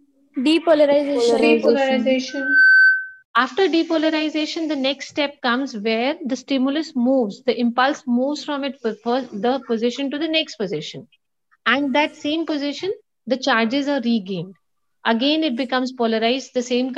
depolarization. Depolarization. After depolarization, the next step comes where the stimulus moves, the impulse moves from it the position to the next position. And that same position, the charges are regained again it becomes polarized the same